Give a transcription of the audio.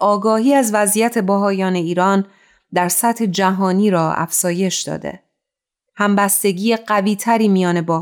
آگاهی از وضعیت باهایان ایران در سطح جهانی را افزایش داده. همبستگی تری میان